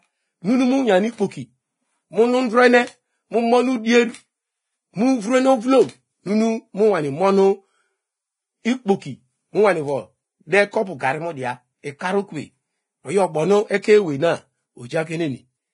nu nu mu nyan ikpoki mundrene mu monu udier mu vrene ovulum nunu mu nwane ikpoki mu nwone vo de kopu gari mu dia ikor okvey iyo bonu ekeny ewey na ojakeneri.